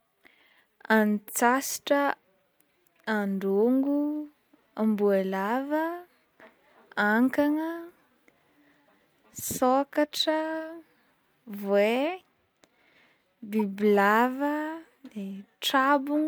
antsasatra, androngo, amboalava, ankagna, sôkatra, voay, bibilava, de trabo,